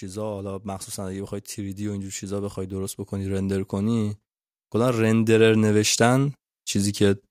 چیزا حالا مخصوصا اگه بخوای تریدی d و اینجور چیزا بخوای درست بکنی رندر کنی کلا رندرر نوشتن چیزی که